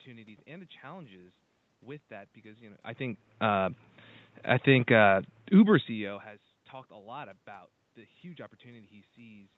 opportunities and the challenges with that because you know I think uh, I think uh, Uber CEO has talked a lot about the huge opportunity he sees.